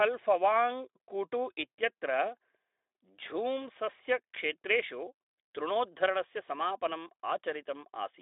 ठल्फवाङ्ग् कूटु इत्यत्र झूम्सस्यक्षेत्रेषु तृणोद्धरणस्य समापनम् आचरितम् आसीत्